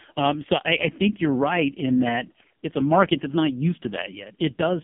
Um, so I, I, think you're right in that it's a market that's not used to that yet. It does